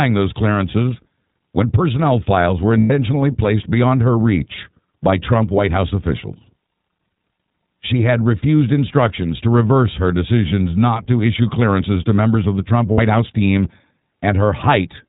those clearances when personnel files were intentionally placed beyond her reach by Trump White House officials. She had refused instructions to reverse her decisions not to issue clearances to members of the Trump White House team, and her height